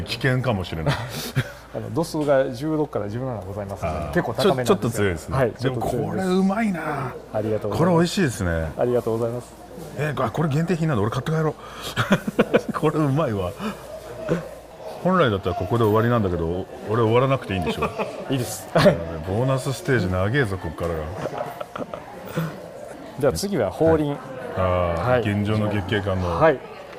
危険かもしれない あの度数が16から17ございます結構高めちょっと強いですね、はい、でもこれうまいなありがとうこれ美味しいですねありがとうございますえー、これ限定品なんで俺買って帰ろう これうまいわ本来だったらここで終わりなんだけど俺終わらなくていいんでしょ いいです、ボーナスステージ長えぞこっからがじゃあ次は法輪、はい、現状の月経館の